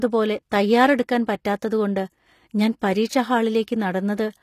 തയ്യാറെടുക്കാൻ പറ്റാത്തതുകൊണ്ട് ഞാൻ പരീക്ഷാ ഹാളിലേക്ക് നടന്നത്